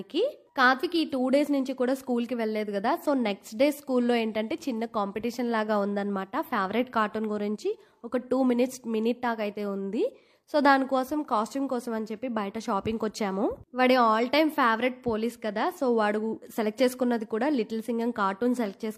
కార్తిక్ ఈ two days నుంచి కూడా స్కూల్కి వెళ్ళలేదు కదా సో నెక్స్ట్ డే స్కూల్లో ఏంటంటే చిన్న కాంపిటీషన్ లాగా ఉందన్నమాట ఫేవరెట్ కార్టూన్ గురించి ఒక టూ మినిట్స్ మినిట్ టాక్ అయితే ఉంది సో దానికోసం కాస్ట్యూమ్ కోసం అని చెప్పి బయట షాపింగ్కి వచ్చాము వాడి ఆల్ టైమ్ ఫేవరెట్ పోలీస్ కదా సో వాడు సెలెక్ట్ చేసుకున్నది కూడా లిటిల్ సింగం కార్టూన్ సెలెక్ట్